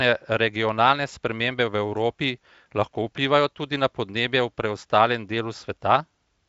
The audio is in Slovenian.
regionalne spremembe v Evropi lahko vplivajo tudi na podnebje v preostalem delu sveta?